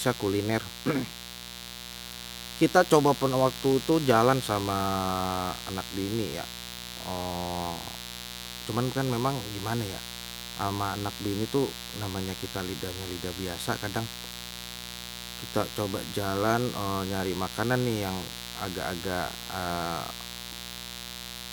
kuliner. kita coba pernah waktu tu jalan sama anak bini ya, cuman kan memang gimana ya ama anak bini tuh namanya kita lidahnya lidah biasa kadang kita coba jalan uh nyari makanan nih yang agak agak